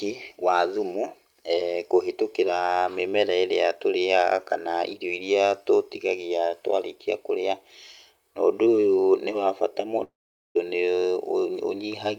wa thumu kũhetũkĩra mĩmera ĩrĩa tũrĩaga kana irio iria tũtigagia twarĩkia kũrĩa. Ũndũ ũyũ nĩ wabata mũno nĩ ũnyihagia